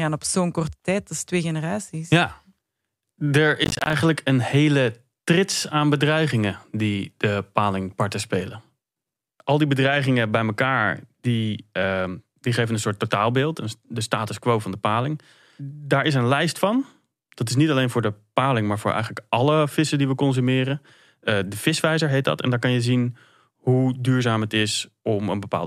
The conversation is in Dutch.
gegaan op zo'n korte tijd? Dat is twee generaties. Ja. Er is eigenlijk een hele trits aan bedreigingen die de palingparten spelen. Al die bedreigingen bij elkaar, die, ehm, die geven een soort totaalbeeld. De status quo van de paling. Daar is een lijst van dat is niet alleen voor de paling, maar voor eigenlijk alle vissen die we consumeren. Eh, de viswijzer heet dat. En daar kan je zien hoe duurzaam het is om een bepaalde